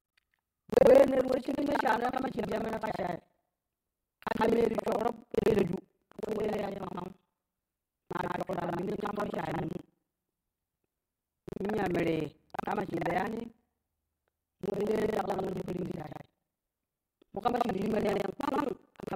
we ne ti we shige meshano kama shin ti ya mere ka sha, ka meti shkuro eleju, to ku ele ye yen kpangmu, ma shkura mini karmi shayemu men ya mere kama shin ta yani mo eleeye daklari wejo peren ti tei mo kama shin yu mere yen kpang, kama